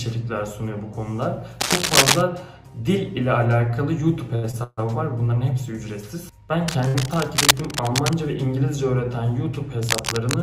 içerikler sunuyor bu konuda. Çok fazla Dil ile alakalı YouTube hesabı var. Bunların hepsi ücretsiz. Ben kendi takip ettiğim Almanca ve İngilizce öğreten YouTube hesaplarını